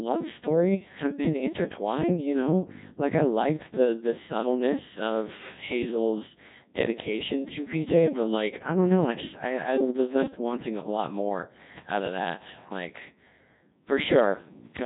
love story have been intertwined, you know? Like I liked the the subtleness of Hazel's dedication to PJ, but like I don't know, I just I, I was left wanting a lot more out of that. Like for sure.